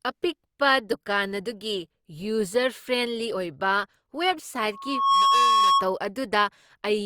ꯑꯄꯤꯛꯄ ꯗꯨꯀꯥꯟ ꯑꯗꯨꯒꯤ ꯌꯨꯖꯔ ꯐ꯭ꯔꯦꯟꯂꯤ ꯑꯣꯏꯕ ꯋꯦꯕꯁꯥꯏꯠꯀꯤ ꯃꯑꯣꯡ ꯃꯇꯧ ꯑꯗꯨꯗ ꯑꯩ